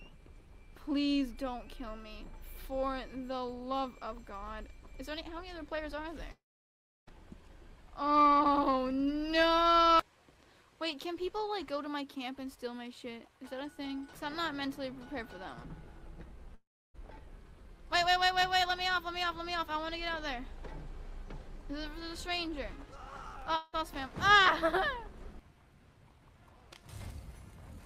Please don't kill me. For the love of God. Is there any- how many other players are there? Oh, no. Wait, can people, like, go to my camp and steal my shit? Is that a thing? Because I'm not mentally prepared for that one. Wait, wait, wait, wait, wait. Let me off, let me off, let me off. I want to get out there. There's a, there's a stranger. Oh, sauce spam. Ah!